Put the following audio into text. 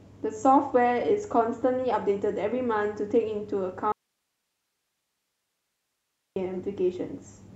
the software is constantly updated every month to take into account and applications